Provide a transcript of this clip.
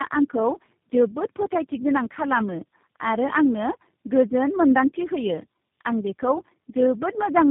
आंखौ जोबोद फोथायथि गोनां खालामो आरो आंनो गोजोन मोन्दांथि होयो। आं बेखौ जोबोद मोजां